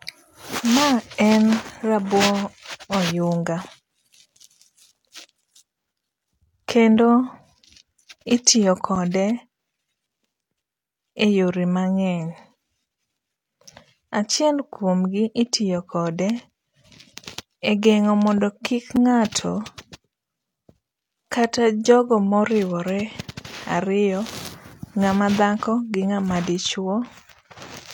Ma en rabo oyunga, kendo itiyo kode e yore mang'eny, achiel kuomgi itiyo kode e gengo mondo kik ng'ato kata jogo ma oriwore ariyo ngamadhako gi ng'ama dichuo,